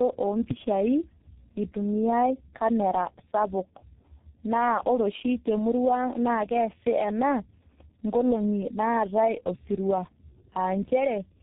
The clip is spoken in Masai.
oo mpishai etumiai kamera sapuk, ore temurua ang' naa keasi ena ing'olong'i naatae osirua aa nchere